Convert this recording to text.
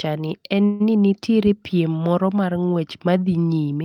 picha ni en ni nitiere piem moro mar ng'wech madhi nyime